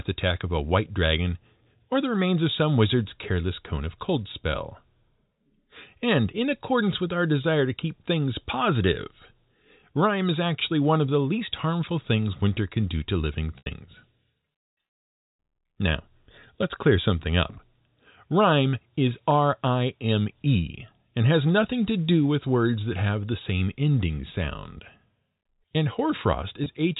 attack of a white dragon or the remains of some wizard's careless cone of cold spell. And in accordance with our desire to keep things positive, rime is actually one of the least harmful things winter can do to living things. Now, let's clear something up. Rime is R I M E and has nothing to do with words that have the same ending sound. And hoarfrost is H